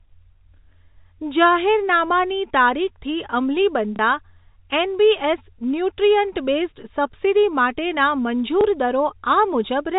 જાહેરનામાની તારીખથી અમલી બનતા એનબીએસ ન્યુટ્રિઅન્ટ બૅઝ્ડ સબસિડી માટેના મંજૂર દરો આ મુજબ